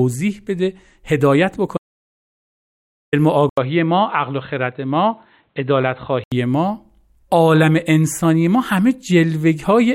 توضیح بده هدایت بکنه علم و آگاهی ما عقل و خرد ما عدالت خواهی ما عالم انسانی ما همه جلوه های